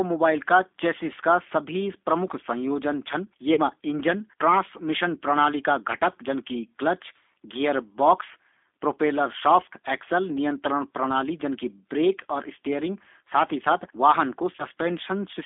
ऑटोमोबाइल का चैसिस का सभी प्रमुख संयोजन छन। ये मा इंजन, ट्रांसमिशन प्रणाली का घटक जन कि clutch, gear box, propeller shaft, axle, नियंत्रण प्रणाली जन कि ब्रेक और स्टेयरिंग साथ ही साथ वाहन कू ससपेंशन